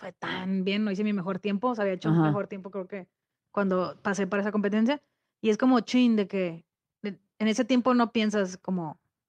fue tan bien, no hice mi mejor tiempo, o sea, había hecho un mejor tiempo creo que cuando pasé para esa competencia. Y es como chin de que en ese tiempo no piensas como,